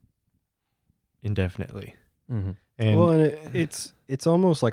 indefinitely. Mm-hmm. And well, and it, it's it's almost like